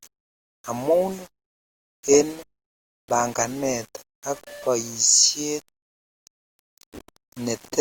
amun en banganet ak boisiet netete